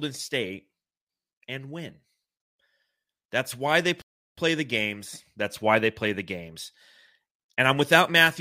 State and win. That's why they play the games. That's why they play the games. And I'm without Matthew